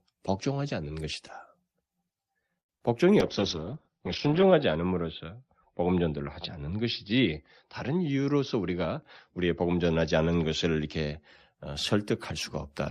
복종하지 않는 것이다. 복종이 없어서 순종하지 않음으로써 복음 전도를 하지 않는 것이지 다른 이유로서 우리가 우리의 복음 전하지 않는 것을 이렇게 어, 설득할 수가 없다라는